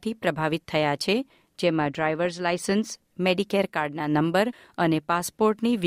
પ્રભાવિત થયા છે જેમાં ડ્રાઇવર્સ લાયસન્સ મેડિકેર કાર્ડના નંબર અને પાસપોર્ટની